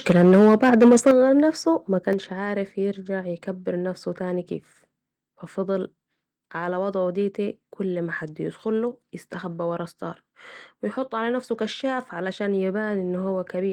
أن هو بعد مصغر نفسه مكنش عارف يرجع يكبر نفسه تاني كيف فا فضل علي وضعه ديتي كل ما حد يدخله يستخبي ورا ستار و يحط على نفسه كشاف علشان يبان ان هو كبر